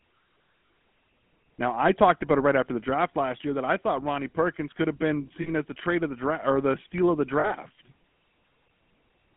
Now, I talked about it right after the draft last year that I thought Ronnie Perkins could have been seen as the trade of the draft or the steal of the draft.